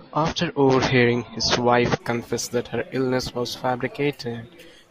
After over-hearing his wife confess that her illness was fabricated,